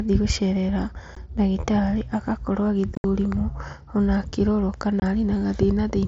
gũcerera ndagĩtarĩ, agakorwo agĩthũrimwo ona akĩrorwo kana arĩ na gathĩna thĩiniĩ